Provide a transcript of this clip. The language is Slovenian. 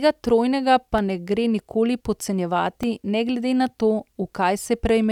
Tega trojega pa ne gre nikoli podcenjevati ne glede na to, v kaj se